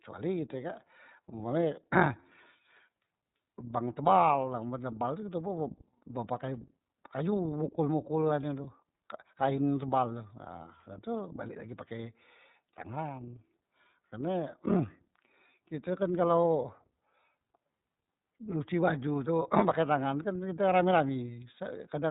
kecuali kite kak umpame bang tebal nah men bang tebal tu toboh bepakai kayu mokol- mokol anu tu kaen tebal tu, ha dah tu balek lagi pakai tangan, karne kite kan kalo nyuci baju tu pakai tangan tu kan kite rami- rami, sak kadang-